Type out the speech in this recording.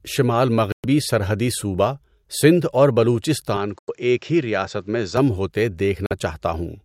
شمال مغربی سرحدی صوبہ، سندھ اور بلوچستان کو ایک ہی ریاست میں ضم ہوتے دیکھنا چاہتا ہوں۔